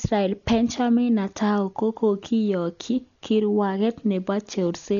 Israel Benjamin Netanyahu kogokiyotyi kirwoget nebo chorset